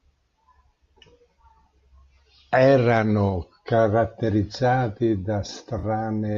Erano caratterizzati da strane